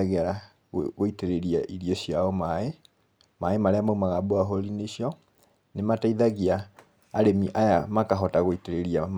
gũitĩrĩria irio ciao maĩ, maĩ marĩa maumaga borehole inĩ icio, nĩ mateithagia arĩmi aya makahota gũitĩrĩria